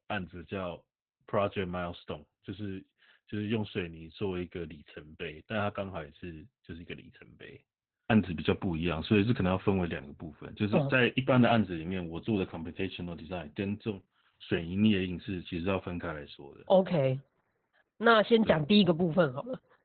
案子叫 project milestone，就是就是用水泥做一个里程碑，但它刚好也是就是一个里程碑案子比较不一样，所以是可能要分为两个部分。就是在一般的案子里面，我做的 computational design 跟这种水泥的影视其实要分开来说的。OK，那先讲第一个部分好了。